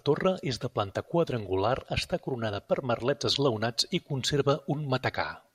torre és de planta quadrangular, està coronada per merlets esglaonats i conserva un matacà.